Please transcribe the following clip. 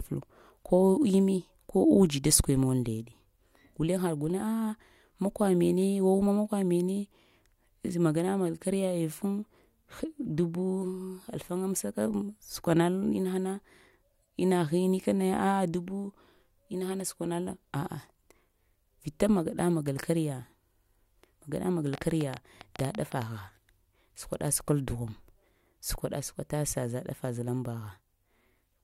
ko immi ko uji da səkule mol ndeɗe, gulen ha guleŋ a'ah makwa mene wawuma makwa mene magana-maga kariya sam haɗ-dubu alfayamsaka səkwanal inahana ina hini kanaya a'a duba inahana skwanalo a'a vita magaɗa magal kariya magaɗamagal kariya da ɗafagha səkwaɗa səkwal dughum, səkwaɗa-səkwal tasa zə ɗafa zalənmbagha,